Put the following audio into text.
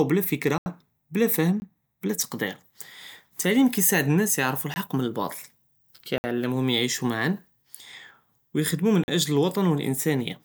בלא פקרה, בלא פהם, בלא ת'דיר, התאעלים קיסעד אלנאס יערפו אלחק מן אלבטל, קיעלםהם יעישו מעא, ויכדמו מן אאג'ל אלוطن ו אלאנסאניה,